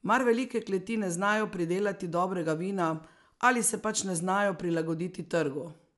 Mar velike kleti ne znajo pridelati dobrega vina ali se pač ne znajo prilagoditi trgu?